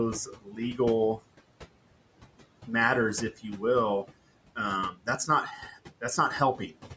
legal matters, if you will, um, that's not that's not helping.